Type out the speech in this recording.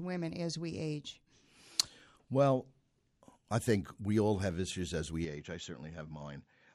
women as we age? Well, I think we all have issues as we age. I certainly have mine.